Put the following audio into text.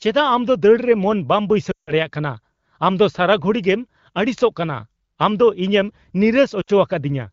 ᱪᱮᱫᱟᱜ ᱟᱢ ᱫᱚ ᱫᱟᱹᱲ ᱨᱮ ᱢᱚᱱ ᱵᱟᱢ ᱵᱟᱹᱭᱥᱟᱹᱣ ᱫᱟᱲᱮᱭᱟᱜ ᱠᱟᱱᱟ ? ᱟᱢ ᱫᱚ ᱥᱟᱨᱟ ᱜᱷᱩᱲᱤᱜᱮᱢ ᱟᱹᱲᱤᱥᱚᱜ ᱠᱟᱱᱟ ᱾ ᱟᱢ ᱫᱚ ᱤᱧᱮᱢ ᱱᱤᱨᱟᱹᱥ ᱚᱪᱚᱣᱟᱠᱟᱫᱤᱧᱟ ᱾